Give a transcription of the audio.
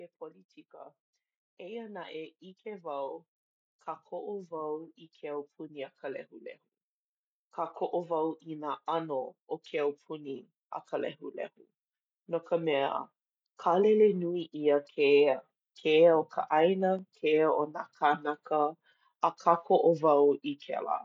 politika. Eia naʻe ʻike wau, kākoʻo wau i ke aupuni a ka lehulehu. Kākoʻo wau i nā ʻano o ke aupuni a ka lehulehu. No ka mea, kālele nui ʻia ke ea. Ke ea o ka ʻāina, ke ea o nā kānaka, a kākoʻo wau i kēlā.